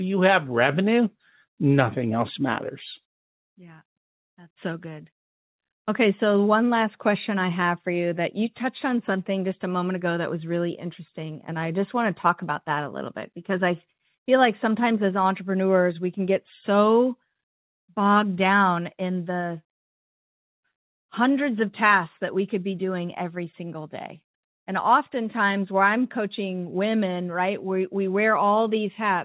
you have revenue, nothing else matters. Yeah, that's so good. Okay, so one last question I have for you that you touched on something just a moment ago that was really interesting. And I just want to talk about that a little bit because I feel like sometimes as entrepreneurs, we can get so bogged down in the hundreds of tasks that we could be doing every single day. And oftentimes where I'm coaching women, right, we, we wear all these hats.